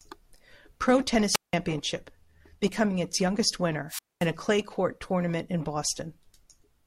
Pro Tennis Championship, becoming its youngest winner, a clay court tournament in Boston.